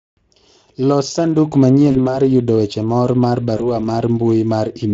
los sanduk manyien yudo weche moor mar barua mar mbui mar